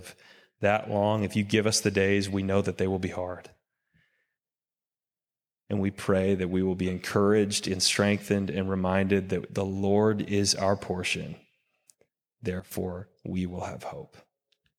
that long, if you give us the days, we know that they will be hard. And we pray that we will be encouraged and strengthened and reminded that the Lord is our portion. Therefore, we will have hope